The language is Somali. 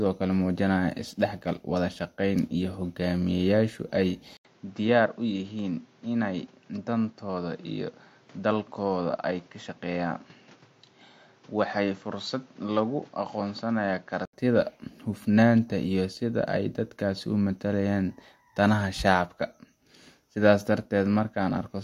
sethokali mujinaya isdaxgal wathashaqeeyn iyo hoogamin hogamiyasho ay diyar u yahin Ina dantotha iyo dalkotha kashqeeynayan , waxa Fursat lagu aqoonsankaroh kartitha hoofnanta iyo setha ay dadkasi u mathalayan danaha shacabka setha darteed markan arkoh